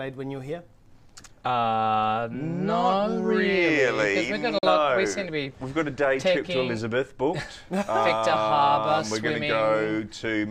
when you're here? Uh, not, not really. really no. Lot, we seem to be. We've got a day trip to Elizabeth booked. Victor um, Harbour. We're going to go to